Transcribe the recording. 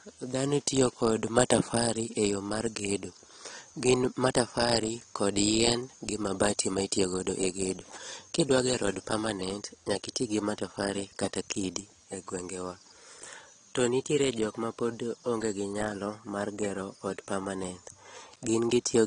dhano tiyo kod matafari e yoo mar gedo. Gin matafari kod yien gi mabati ma itiyo godo e gedo. Kidwa gero od permanent nyaka iti gi matafari kata kidi e gwengewa. To nitie jokma pod onge gi nyalo mar gero od permanent, gin gitiyo